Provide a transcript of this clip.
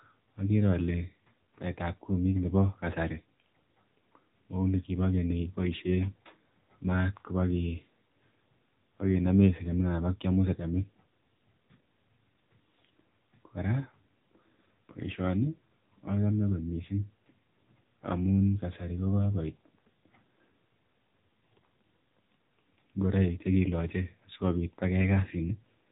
okere ole baetab kumik nebo kasari mau ni kibo keny nikikiboishen maat kibokenomen anan bokiomu sekemik , koraa boisioni ochome kot missing' amun kasari kokokoit , ngoroik chekiloche